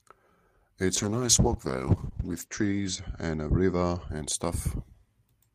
It's a nice walk though, with trees and a river and stuff.